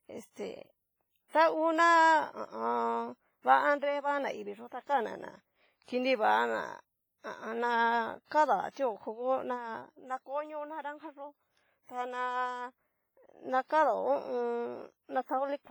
este ta ngu na ha a an. va anre va naivii yó ta kan ná na kiniva ná ha a a. na kadatio jugo na nkonio naranja yó tá na. nakadao ho o on. na tao